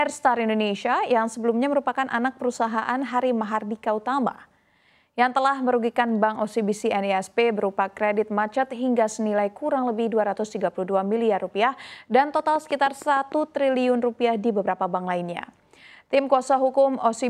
Hairstar Indonesia yang sebelumnya merupakan anak perusahaan Hari Mahardika Utama yang telah merugikan Bank OCBC NISP e berupa kredit macet hingga senilai kurang lebih 232 miliar rupiah dan total sekitar 1 triliun rupiah di beberapa bank lainnya. Tim kuasa hukum